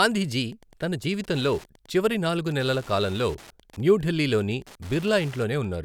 గాంధీజీ తన జీవితంలో చివరి నాలుగు నెలల కాలంలో న్యూఢిల్లీలోని బిర్లా ఇంట్లోనే ఉన్నారు.